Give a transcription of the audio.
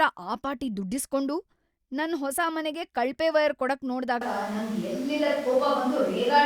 ಆ ಪಾಟಿ ದುಡ್ಡಿಸ್ಕೊಂಡು ನನ್ ಹೊಸ ಮನೆಗೆ ಕಳಪೆ ವೈರ್‌ ಕೊಡಕ್‌ ನೋಡ್ದಾಗ ನಂಗ್‌ ಎಲ್ಲಿಲ್ಲದ್‌ ಕೋಪ ಬಂದು ರೇಗಾಡ್ಬಿಟ್ಟೆ.